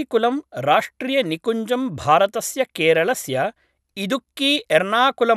एराविकुलम् राष्ट्रियनिकुञ्जं भारतस्य केरलस्य इदुक्कीएर्नाकुलम्मण्डलयोः